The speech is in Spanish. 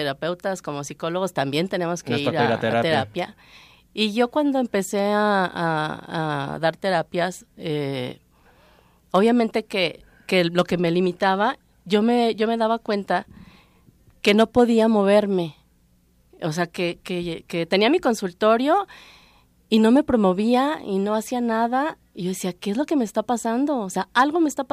terapeutas, como psicólogos, también tenemos que ir a terapia. Y yo cuando empecé a, dar terapias, eh, obviamente que, lo que me limitaba, yo me, yo me daba cuenta que no podía moverme. O sea, que, que tenía mi consultorio y no me promovía y no hacía nada. Y yo decía, ¿qué es lo que me está pasando? O sea, algo me está